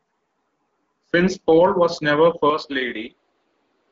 Since Paul was never First Lady,